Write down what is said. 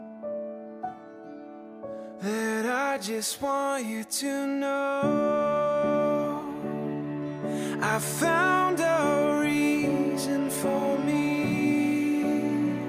just want you to know I found a reason for me